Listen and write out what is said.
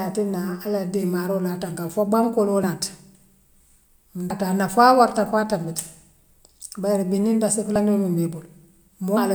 yaa tinnaa allah yaa teemaaroolaa tanka foo bankoolool naati ndahaa ta a nafaa warta foo a tambita bare bii ňiŋ dassi fulandiŋ muŋ bee mbulu moo maŋ